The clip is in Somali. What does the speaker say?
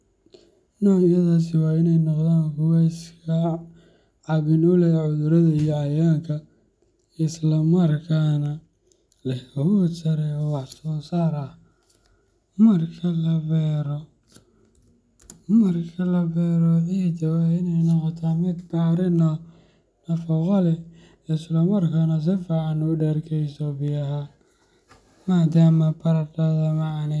Noocyadaasi waa in ay noqdaan kuwo iska caabin u leh cudurrada iyo cayayaanka, isla markaana leh awood sare oo wax soo saar ah. Marka la beero, ciidda waa inay noqotaa mid bacrin ah, nafaqo leh, isla markaana si fiican u dhergeyso biyaha, maadaama baradhada macaan